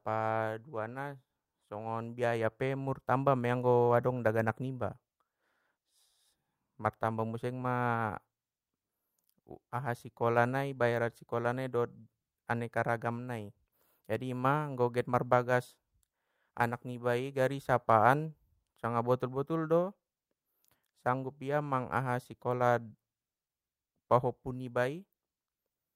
sapaduana songon biaya pe murtamba do adong daganak niba martamba muse ma aha sikola nai bayar sikola nai dohot aneka ragam nai jadi ima anggo get marbagas anak niba i gari sapaan, sanga botul botul do sanggup ia mang aha i sikola i pahoppu nibai